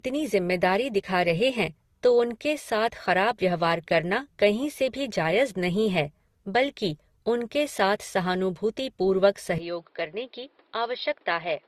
इतनी ज़िम्मेदारी दिखा रहे हैं तो उनके साथ खराब व्यवहार करना कहीं से भी जायज़ नहीं है बल्कि उनके साथ सहानूभूतिपूर्वक सहयोग करने की आवश्यकता है।